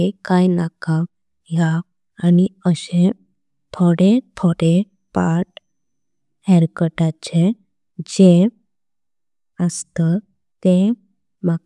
काय नका या आनी असे थोडे थोडे पार्ट। जे हेअरकटचे असत ते नका